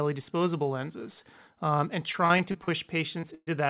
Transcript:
daily disposable lenses um, and trying to push patients into that